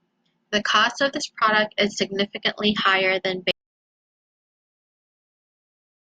The cost of this product is significantly higher than